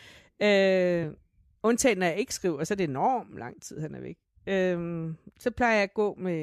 Øh, undtagen når jeg ikke skriver, så er det enormt lang tid, han er væk. Øh, så plejer jeg at gå med